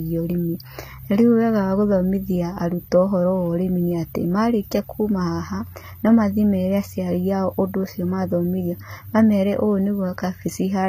wĩgiĩ ũrĩmi. Na rĩu wega wa gũthomithia arutwo ũhoro wa ũrĩmi nĩ atĩ marĩkia kuma haha, no mathiĩ mere aciari aao ũndũ ũcio mathomithio. Mamere ũũ nĩguo kabici